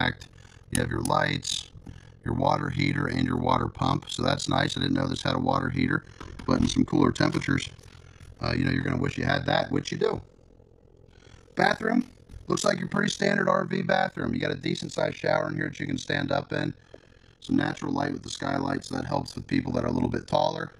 You have your lights, your water heater, and your water pump. So that's nice. I didn't know this had a water heater, but in some cooler temperatures, uh, you know, you're going to wish you had that, which you do. Bathroom. Looks like your pretty standard RV bathroom. You got a decent sized shower in here that you can stand up in. Some natural light with the skylight, so that helps with people that are a little bit taller.